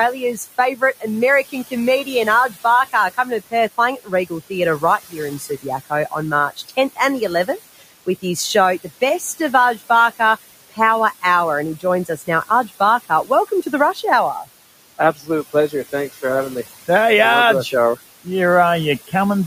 Australia's favourite American comedian, Arj Barker, coming to Perth, playing at the Regal Theatre right here in Subiaco on March 10th and the 11th with his show, The Best of Arj Barker Power Hour. And he joins us now. Arj Barker, welcome to the Rush Hour. Absolute pleasure. Thanks for having me. Hey, Arj. You're, uh, you're coming